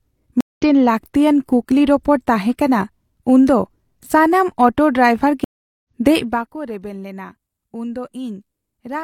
ᱢᱤᱫᱴᱟᱝ ᱞᱟᱹᱠᱛᱤᱭᱟᱱ ᱠᱩᱠᱞᱤ ᱨᱚᱯᱚᱲ ᱛᱟᱦᱮᱸ ᱠᱟᱱᱟ ᱩᱱ ᱫᱚ ᱥᱟᱱᱟᱢ ᱚᱴᱚ ᱰᱨᱟᱭᱵᱷᱟᱨ ᱫᱮᱡ ᱵᱟᱠᱚ ᱨᱮᱵᱮᱱ ᱞᱮᱱᱟ ᱩᱱ ᱫᱚ ᱤᱧ ᱨᱟᱜ